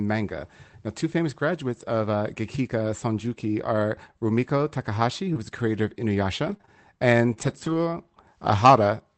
manga. Now, two famous graduates of uh, Gekiga Sonjuku are Rumiko Takahashi, who was the creator of Inuyasha, and Tetsuo Hara,